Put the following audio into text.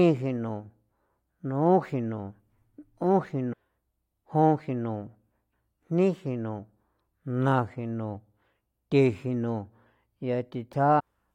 jino, nu jino, 'on jino, jon jino, jni jino, na jino, the jino, ya thitja